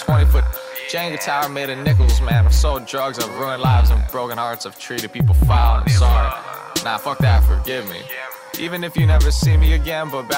20 foot Jenga tower made of nickels, man I've sold drugs, I've ruined lives and broken hearts I've treated people foul, I'm sorry Nah, fuck that, forgive me even if you never see me again, but